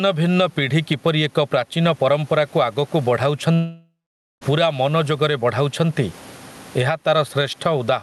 ଭିନ୍ନ ପିଢ଼ି କିପରି ଏକ ପ୍ରାଚୀନ ପରମ୍ପରାକୁ ଆଗକୁ ବଢ଼ାଉଛନ୍ତି, ପୂରା ମନୋଯୋଗରେ ବଢ଼ାଉଛନ୍ତି, ଏହା ତାର ଶ୍ରେଷ୍ଠ ଉଦାହରଣ